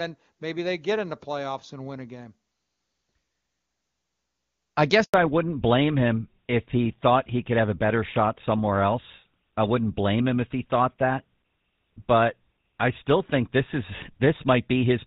then maybe they get in the playoffs and win a game. I guess I wouldn't blame him if he thought he could have a better shot somewhere else. I wouldn't blame him if he thought that, but I still think this is this might be his